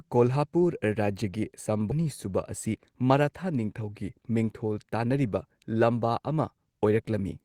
ꯀꯣꯂꯍꯥꯄꯨꯔ ꯔꯥꯖ꯭ꯌꯒꯤ ꯁꯝꯚꯥꯖꯤ ꯑꯅꯤꯁꯨꯕ ꯑꯁꯤ ꯃꯔꯥꯊꯥ ꯅꯤꯡꯊꯧꯒꯤ ꯃꯤꯡꯊꯣꯜ ꯇꯥꯟꯅꯔꯤꯕ ꯂꯝꯕꯥ ꯑꯃ ꯑꯣꯏꯔꯛꯂꯝꯃꯤ꯫